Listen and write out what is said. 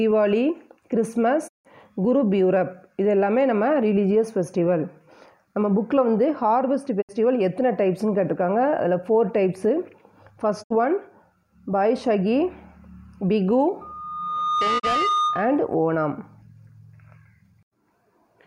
Deepavali Christmas Guru Purab இது எல்லாமே நம்ம ரிலீஜியஸ் ஃபெஸ்டிவல் நம்ம புக்கில் வந்து ஹார்வெஸ்ட் ஃபெஸ்டிவல் எத்தனை டைப்ஸ்னு கேட்டிருக்காங்க அதில் four types first one Baisakhi Bihu Pongal and Onam